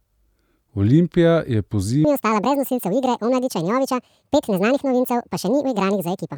Olimpija je pozimi ostala brez nosilcev igre Omladiča in Jovića, pet neznanih novincev pa še ni uigranih z ekipo.